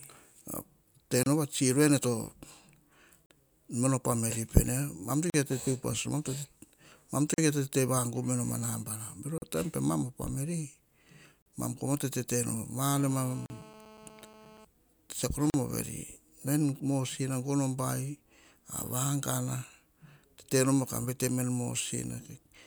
Tenu va tsi roe meto tenu mono famili pene mam to mukai upas noma, mam o mukai tatete vagum menoma nabana. Bero taem pemam o family emam komana totete noma ma ar nemam tsetseako noma veri nao en mosina, gono bai ka vagana, tete noma ka beteme en mosina. Ka muka